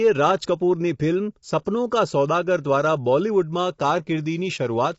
રાજ કપૂરની ફિલ્મ, 'સપનોં કા સોદાગર' દ્વારા બોલીવૂડમાં કારકિર્દીની શરૂઆત